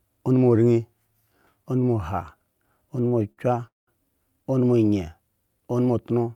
Onomoirin, onomo aha, onomoka, onomoanyen. onomoatono,